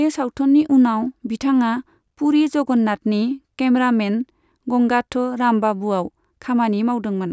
सावथुननि उनाव बिथाङा पुरी जगन्नाथनि कैमरामैन गंगाथो रामबाबुआव खामानि मावदोंमोन।